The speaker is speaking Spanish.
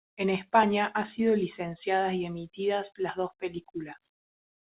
En España ha sido licenciadas y emitidas las dos películas.